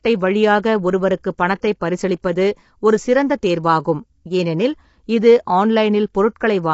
அட்டை வழியாக ஒருவருக்கு பணத்தை பரிசளிப்பது ஒரு சிறந்த தேர்வாகும், ஏனெனில் இது ஆன்லைனில் பொருட்களை